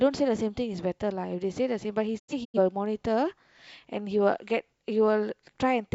don't say same thing it's better lah if they say the same but he say he will monitor and he will get he will try and